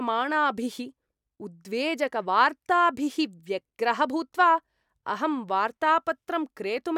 विकार्यमाणाभिः उद्वेजकवार्ताभिः व्यग्रः भूत्वा अहं वार्तापत्रं क्रेतुमेव